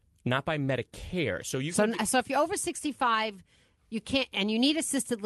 Not by Medicare. So you so, can, so if you're over 65, you can't and you need assisted